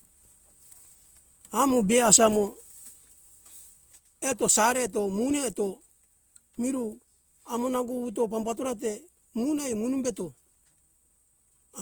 amo be asa mo eto sare to mune to mirou amo nango wuto pambatora te munai muno beto